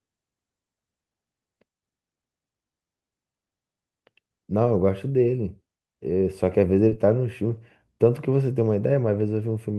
Não, eu gosto dele. É, só que às vezes ele tá no filme. Tanto que você tem uma ideia, uma vez eu vi um filme